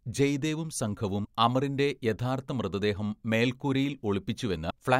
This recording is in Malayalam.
ജയ്ദേവും സംഘവും അമറിന്റെ യഥാർത്ഥ മൃതദേഹം മേൽക്കൂരയിൽ ഒളിപ്പിച്ചുവെന്ന്